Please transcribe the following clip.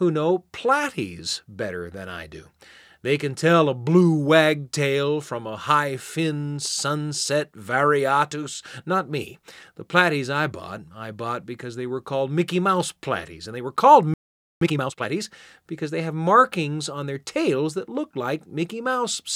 who know platies better than I do. They can tell a blue wagtail from a high fin sunset variatus. Not me. The platies I bought, I bought because they were called Mickey Mouse platies, and they were called Mickey Mouse platties because they have markings on their tails that look like Mickey Mouse